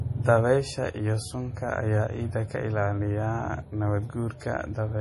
Dabaysha iyo suunka ayaa ciidda ka ilaaliya nabaad guurka